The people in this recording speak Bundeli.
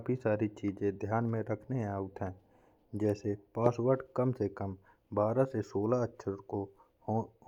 काफ़ी सारी चीजे ध्यान में राखने आउत हैं। जेसे पासवर्ड कम से कम बारह-सोलह अक्षर